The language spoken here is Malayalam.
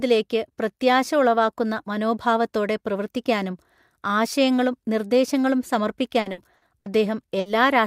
ലക്ഷ്യംകൈവരിക്കുന്നതിലേയ്ക്ക്പ്രത്യാശഉളവാക്കുന്ന മനോഭാവത്തോടെ പ്രവര്ത്തിക്കാനും ആശയങ്ങളും, നിര്ദ്ദേശങ്ങളുംസമര്പ്പിക്കാനും അദ്ദേഹംഎല്ലാരാഷ്ട്രീയ